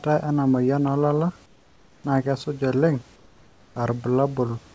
ena moyian oolala na kesuj olenga aa irbulabul